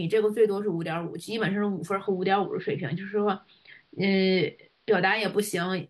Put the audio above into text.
这个最多是五点五，基本上是五分和五点五的水平，就是说，嗯，表达也不行，